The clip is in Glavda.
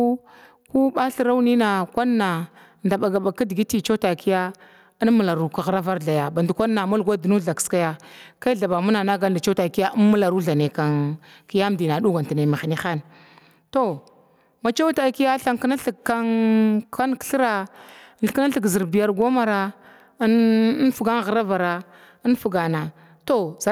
bathraunina inda ɓagaɓag kdigiti cewa inmlaru kəghravara thyaya bandkwan amlgwad nud kskaya kai thaba mana nagan thaba mana nagan thaba cewa takiya inmlri thanai kyamudi naɗugannai hnyaha macewa takiya thanknathə kwankthra inthknathə kzr biyar gomara infəan ghravara infgana, to